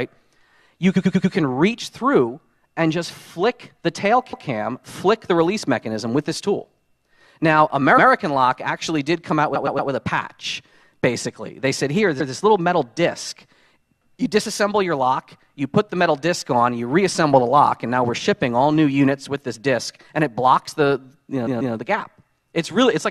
You can reach through and just flick the tail cam, flick the release mechanism with this tool. Now, American Lock actually did come out with a patch, basically. They said, here, this little metal disc, you disassemble your lock, you put the metal disc on, you reassemble the lock, and now we're shipping all new units with this disc, and it blocks the, you know the gap. It's really it's like